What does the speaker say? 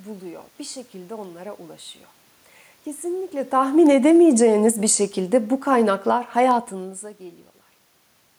buluyor. Bir şekilde onlara ulaşıyor. Kesinlikle tahmin edemeyeceğiniz bir şekilde bu kaynaklar hayatınıza geliyorlar.